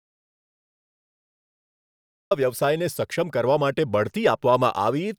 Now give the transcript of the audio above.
પંચોતેર વ્યવસાયને સક્ષમ કરવા માટે બઢતી આપવામાં આવી